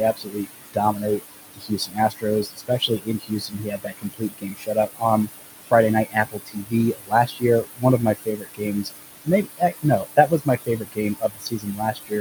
absolutely dominate the Houston Astros, especially in Houston. He had that complete game shutout on Friday night Apple TV last year. One of my favorite games. Maybe eh, no, that was my favorite game of the season last year in a